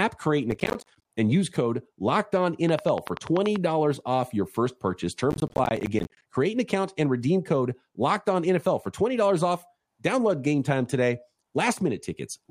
app, create an account, and use code Locked On NFL for twenty dollars off your first purchase. Terms apply. Again, create an account and redeem code Locked On NFL for twenty dollars off. Download Game Time today. Last minute tickets,